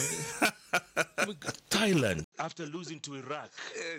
Thailand, after losing to Iraq. Yes.